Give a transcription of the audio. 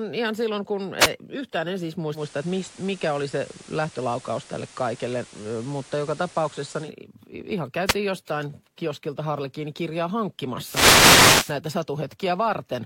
ihan silloin, kun e, yhtään en siis muista, että mis, mikä oli se lähtölaukaus tälle kaikelle, mutta joka tapauksessa niin ihan käytiin jostain kioskilta Harlekiin kirjaa hankkimassa – näitä satuhetkiä varten.